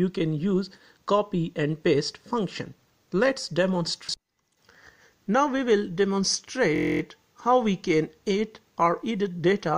you can use copy and paste function. Let's demonstrate. Now we will demonstrate how we can add or edit data